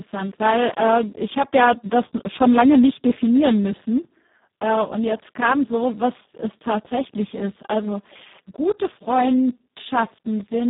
interessant, weil äh, ich habe ja das schon lange nicht definieren müssen. Äh, und jetzt kam so, was es tatsächlich ist. Also, gute Freundschaften sind